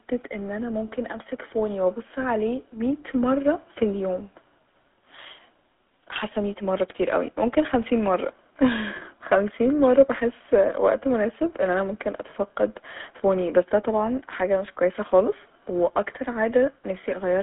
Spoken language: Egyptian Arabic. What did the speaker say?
حتة إن أنا ممكن أمسك فوني وأبص عليه مية مرة ف اليوم ، حاسه مية مرة كتير أوي ممكن خمسين مرة، خمسين مرة بحس وقت مناسب إن أنا ممكن اتفقد فوني بس ده طبعا حاجة مش كويسة خالص وأكتر عادة نفسي أغيرها